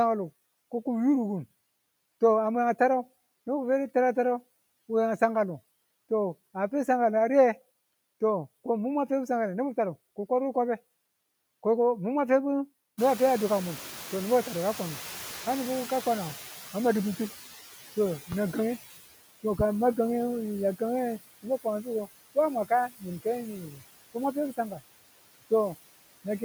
sankalu ko ku yurukun to a mwe a taro to nubu ki̱febu sankale to ka a fe sankal a riye nibu kafe sankale ki̱kwadu kwabe koko mun mwa febu nibu a fe a duka mwa to ni̱bu a tanu ka kwanu ka nubu ka kwanuang, mwama di̱bi̱ntil to nan kange to ka muya kange nibu kwan a fiko a mwa kayan mun ng keni wile ko mwa febu sankal to